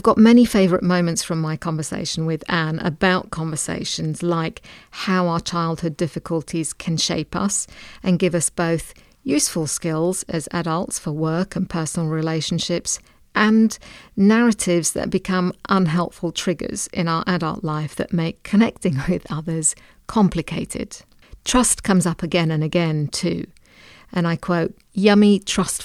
got many favourite moments from my conversation with Anne about conversations like how our childhood difficulties can shape us and give us both useful skills as adults for work and personal relationships and narratives that become unhelpful triggers in our adult life that make connecting with others complicated. Trust comes up again and again, too. And I quote, yummy, trustful